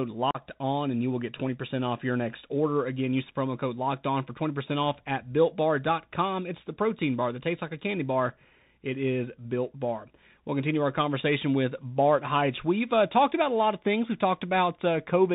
locked on and you will get 20% off your next order. Again, use the promo code locked on for 20% off at builtbar.com. It's the protein bar that tastes like a candy bar. It is Built Bar. We'll continue our conversation with Bart Hyche. We've uh, talked about a lot of things. We've talked about uh, COVID